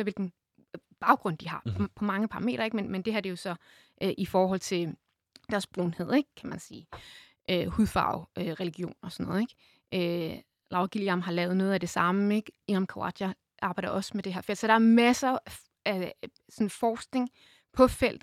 hvilken øh, baggrund de har mm-hmm. på mange parametre. Ikke? Men, men det her det er jo så øh, i forhold til deres brunhed, ikke? kan man sige. Øh, hudfarve, øh, religion og sådan noget. Ikke? Øh, Laura Gilliam har lavet noget af det samme. Ikke? Imam Kawaja arbejder også med det her felt. Så der er masser af sådan forskning på feltet.